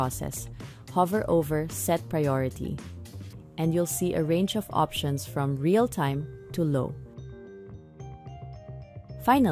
process, hover over Set Priority, and you'll see a range of options from real-time to low. Finally,